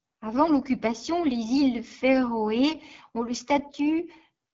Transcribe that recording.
Avant l'occupation, les îles Féroé ont le statut